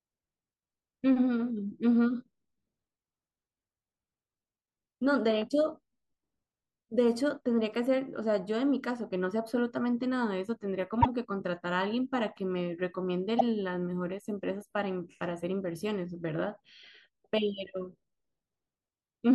Ujú, ujú. No, de hecho, de hecho, tendría que hacer, o sea, yo en mi caso, que no sé absolutamente nada de eso, tendría como que contratar a alguien para que me recomiende las mejores empresas para, in- para hacer inversiones, ¿verdad? Pero,